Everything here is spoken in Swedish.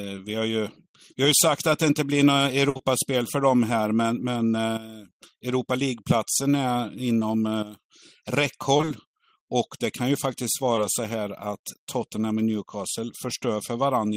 Eh, vi, har ju, vi har ju sagt att det inte blir några Europaspel för dem här, men, men eh, Europa League-platsen är inom eh, räckhåll. Och det kan ju faktiskt vara så här att Tottenham och Newcastle förstör för varandra